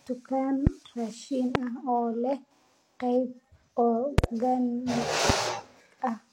dukaan raashin ah oo leh qayb organic ah